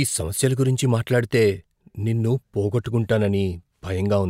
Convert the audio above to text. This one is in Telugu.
సమస్యల గురించి మాట్లాడితే నిన్ను పోగొట్టుకుంటానని భయంగా